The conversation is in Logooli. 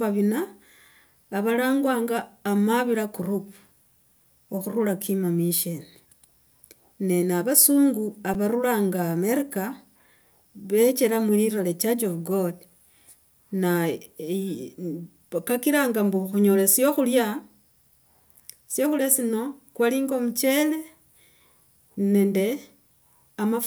valangwanga, a mivra group okhulura kima mission, ne na avasungu avarulanga america vechra mlira lya church of god. Na ii, kakiranga mbu khunyola syakhula syakhula sino, kwalingi muchere nende amafura